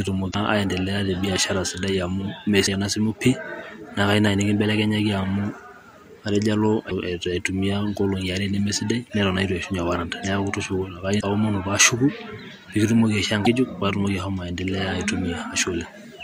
kitumoki aendelea te biashara sidai, amu mme ena simu pii, neeku kayieu naaji nikibelekenyaki amu atejo alo aitumia inkolongi are nemesidai. neton naa eitu eishunye warranty ,neeku kaomonu pee ashuku, pee kitumoki aishoo enkae ng'ejuk, pee atumoki ashomo aitumia.